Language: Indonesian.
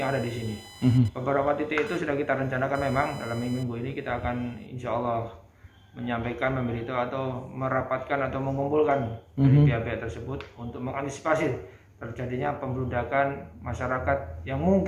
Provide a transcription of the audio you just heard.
yang ada di sini. Mm-hmm. Beberapa titik itu sudah kita rencanakan memang dalam minggu ini kita akan insya Allah menyampaikan, memberitahu atau merapatkan atau mengumpulkan mm-hmm. dari mhm. pihak-pihak tersebut untuk mengantisipasi terjadinya pembeludakan masyarakat yang